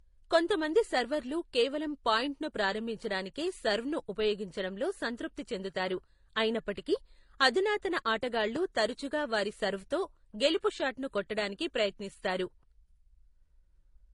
కొంతమంది సర్వర్లు కేవలం పాయింట్ను ప్రారంభించడానికే సర్వ్ను ఉపయోగించడంలో సంతృప్తి చెందుతారు, అయినప్పటికీ, అధునాతన ఆటగాళ్ళు తరచుగా వారి సర్వ్తో గెలుపు షాట్ను కొట్టడానికి ప్రయత్నిస్తారు.